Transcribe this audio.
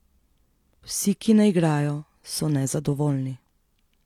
Vsi, ki ne igrajo, so nezadovoljni.